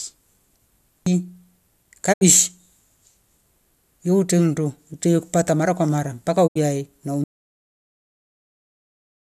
ji kabish ni utendo ute pata mara kwa mara mpaka uyaye na umu